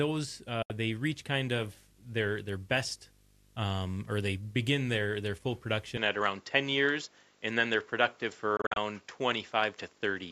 those uh, they reach kind of their their best um, or they begin their their full production at around 10 years and then they're productive for around 25 to 30